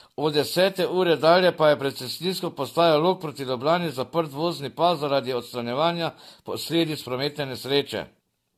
Od desete ure dalje pa je pred cestninsko postajo Log proti Ljubljani zaprt vozni pas zaradi odstranjevanja posledic prometne nesreče.